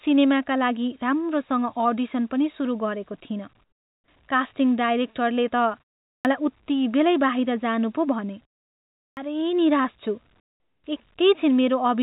सिनेमाका लागि राम्रोसँग अडिसन पनि सुरु गरेको थिइनँ, कास्टिङ डाइरेक्टरले त मलाई उतिबेलै बाहिर जानु पो भने। साह्रै निराश छु। एकै छिन मेरो